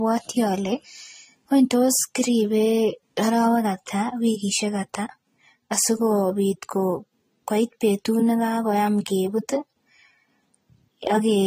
abwoti ole wany tos kiribe arowek ata, wikisiek ata asikobit koit betut nekakoyam kebut ih